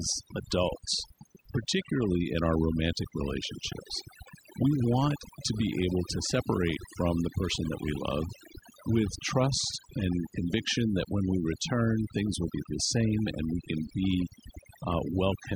adults, particularly in our romantic relationships we want to be able to separate from the person that we love with trust and conviction that when we return, things will be the same and we can be uh, well